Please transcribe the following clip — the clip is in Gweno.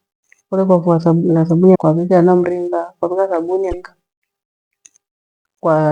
kole kwafua na thabuni ungakwa vika hena mringa kuaika thabuni mringa